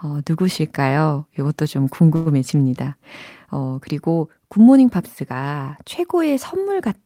어, 누구실까요? 이것도 좀 궁금해집니다. 어, 그리고 굿모닝 팝스가 최고의 선물